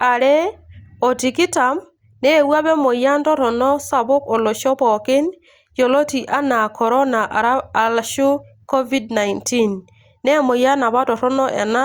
are otikitam, neewuo apa emoyian torronok sapuk olosho pookin, yioloti enaa Corona arashu Covid-19. Naa emoyian apa ena torrono